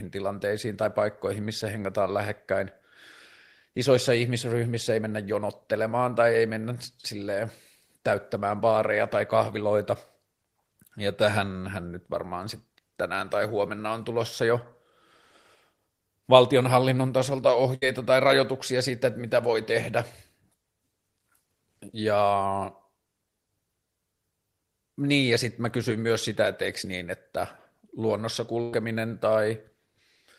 tilanteisiin tai paikkoihin, missä hengataan lähekkäin. Isoissa ihmisryhmissä ei mennä jonottelemaan tai ei mennä silleen täyttämään baareja tai kahviloita. Ja tähän hän nyt varmaan sitten tänään tai huomenna on tulossa jo valtionhallinnon tasolta ohjeita tai rajoituksia siitä, että mitä voi tehdä. Ja niin, ja sitten mä kysyin myös sitä, että eikö niin, että luonnossa kulkeminen tai